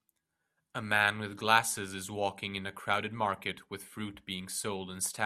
A man with glasses is walking in a crowded market with fruit being sold in